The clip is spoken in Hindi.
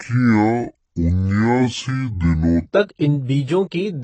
लड़कियाँ उन्यासी दिनों तक इन बीजों की